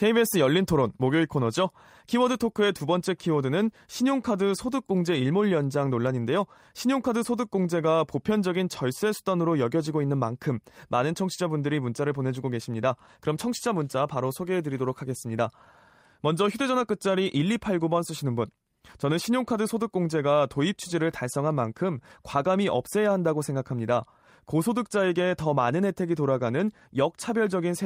KBS 열린 토론 목요일 코너죠. 키워드 토크의 두 번째 키워드는 신용카드 소득공제 일몰 연장 논란인데요. 신용카드 소득공제가 보편적인 절세 수단으로 여겨지고 있는 만큼 많은 청취자분들이 문자를 보내주고 계십니다. 그럼 청취자 문자 바로 소개해드리도록 하겠습니다. 먼저 휴대전화 끝자리 1289번 쓰시는 분. 저는 신용카드 소득공제가 도입 취지를 달성한 만큼 과감히 없애야 한다고 생각합니다. 고소득자에게 더 많은 혜택이 돌아가는 역차별적인